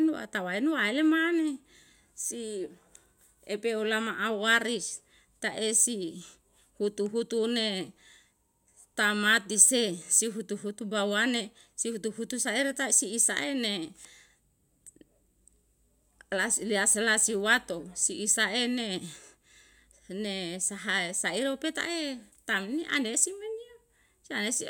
wanu atawaen waele mane si epeolama auwaris, tae si hutu hutu une tamati se si hutu hutu bawane, si hutu hutu saere ta si isa ene, las lease lasiwato, si isa ene, hene sahae saero pe tae tam ni ane sim men yo, seane si